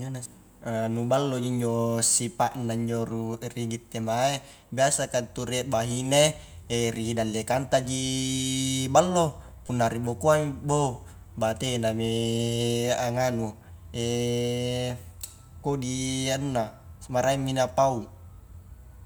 konjona, nu balloji injo sipa na injo ruri gitte mae, biasa ka ntu rie bahine ridallekangtaji ballo, punna ribokoangi boh batenami anganu kodi anunna, maraengmi napau.